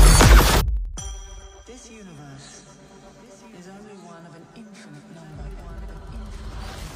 This universe is only one of an infinite number, one of an infinite.